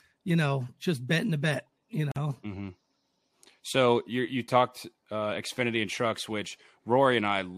you know, just betting the bet, you know. Mm-hmm. So you you talked uh, Xfinity and trucks, which Rory and I